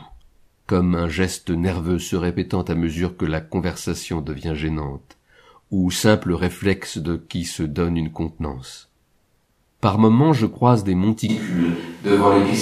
comme un geste nerveux se répétant à mesure que la conversation devient gênante, ou simple réflexe de qui se donne une contenance. Par moments je croise des monticules, devant l'épicerie